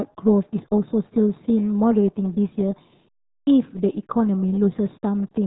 growth is also still seen moderating this year if the economy loses some steam